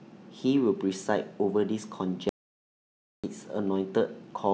he will preside over this congress its anointed core